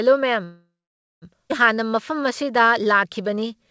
Hello ꯃꯦꯝ, ꯍꯥꯟꯅ ꯃꯐꯝ ꯑꯁꯤꯗ ꯂꯥꯛꯈꯤꯕꯅꯤ꯫